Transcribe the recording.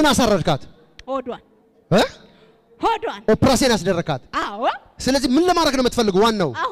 ምን አሳረድካት? ሆዷን ሆዷን ኦፕራሴን ያስደረካት። አዎ። ስለዚህ ምን ለማድረግ ነው የምትፈልገው? ዋናው